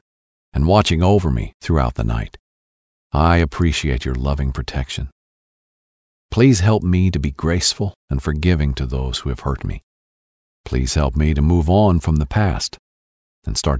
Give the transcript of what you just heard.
and watching over me throughout the night. I appreciate your loving protection. Please help me to be graceful and forgiving to those who have hurt me. Please help me to move on from the past and start